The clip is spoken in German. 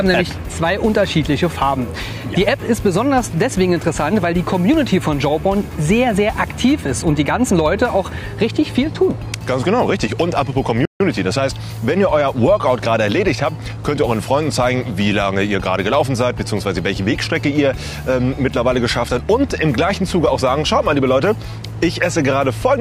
haben nämlich zwei unterschiedliche Farben. Die App ist besonders deswegen interessant, weil die Community von Jawbone sehr, sehr aktiv ist und die ganzen Leute auch richtig viel tun. Ganz genau, richtig. Und apropos Community, das heißt, wenn ihr euer Workout gerade erledigt habt, könnt ihr euren Freunden zeigen, wie lange ihr gerade gelaufen seid, beziehungsweise welche Wegstrecke ihr ähm, mittlerweile geschafft habt. Und im gleichen Zuge auch sagen, schaut mal, liebe Leute, ich esse gerade folgendes